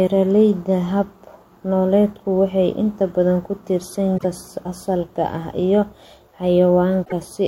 Beeralayda hab-nololeedku waxay inta badan ku tiirsan asalka ah iyo xayawaanka si